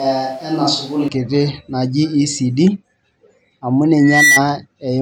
ena sukuul kiti naji ECD amu ninye naa